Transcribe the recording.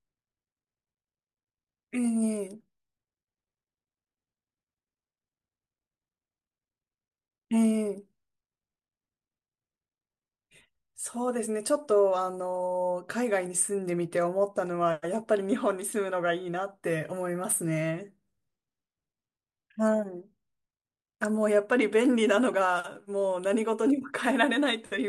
ええ、ええ、そうですね。ちょっと、あの海外に住んでみて思ったのは、やっぱり日本に住むのがいいなって思いますね。はい。あ、もうやっぱり便利なのが、もう何事にも変えられないと言い